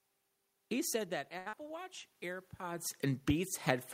He said that Apple Watch, AirPods, and Beats